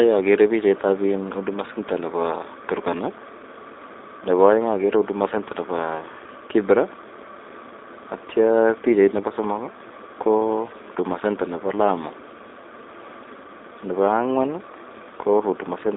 okere pichait Nebo huduma center nebo Turkana nebo oeng okere huduma center nebo kibra akityo pichait nebo somok ko huduma center nebo Lamu nebo ang'wan ko huduma center